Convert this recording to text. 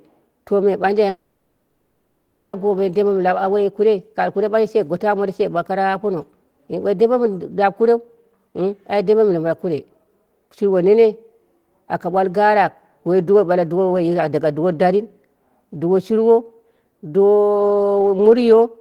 to me ɓanje ai goɓeni dem mɨn lapwoi kurei ka al kure ɓanje she goto amomoan do she ɓak a pono woi dem be mɨn lap kurei ai dambe mɨn lap kurei, ai dembe mɨn lap kure shurwo nene, aka ɓwal garak, ai duwo wunduwoiyu daga duwo darin, duwo shurwo duwo muryo.